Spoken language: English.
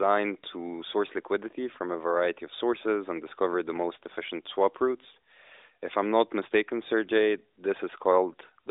designed to source liquidity from a variety of sources and discover the most efficient swap routes. If I'm not mistaken, Sergey, this is called the